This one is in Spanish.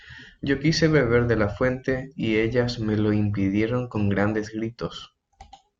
yo quise beber de la fuente, y ellas me lo impidieron con grandes gritos: